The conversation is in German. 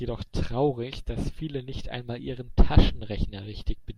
jedoch traurig, dass viele nicht einmal ihren Taschenrechner richtig